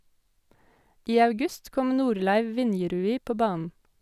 I august kom Norleiv Vinjerui på banen.